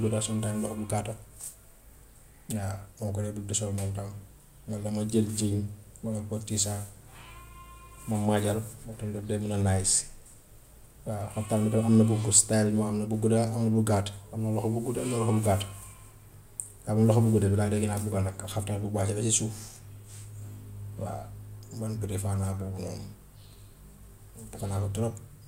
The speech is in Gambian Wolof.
gudd sometime loxo bu gàtta, waaw dama ko dee bugg di sol moom tam. Man damay jël jean boole koog tee-shirt mu moom tamit dina nice, waaw xaftaan bi tam am na bu gu- style moom am na bu gudda, am na bu gàtt, am na loxo bu gudd, am na loxo bu gàtt, waaye man loxo bu gudda bi laa dee gën a bugga nag, xaftaan bu wàcc ba ci suuf, waaw man prefer naa boobu noonu, man bugga naa ko trop.